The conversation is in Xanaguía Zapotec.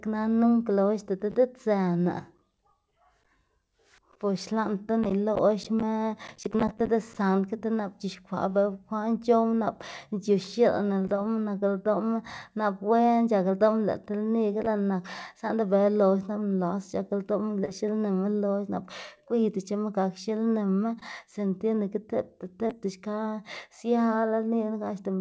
Dzeknana nunk loxda dediꞌtsëná bo xlaꞌndená iloꞌxma x̱iꞌk nak ti desand ki nak c̲h̲ixkwaꞌ bela bukwaꞌn c̲h̲owma nap xix̱ilna ldoꞌma nak ldoꞌma nap wen c̲h̲ak ldoꞌma lëꞌ ti lniga lëꞌ nak saꞌnde bela lox nap nlas c̲h̲ak ldoꞌma lëꞌ xilnima lox nap gwiydac̲h̲ema gak xnilnima sinda tiene que tipta tipta xka siala lni ga gak axta